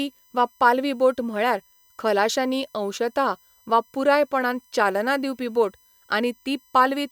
वा पालवी बोट म्हळ्यार खलाश्यांनी अंशतः वा पुरायपणान चालना दिवपी बोट आनी ती पालवी